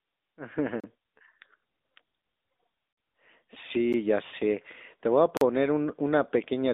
Sí, ya sé. Te voy a poner un- una pequeña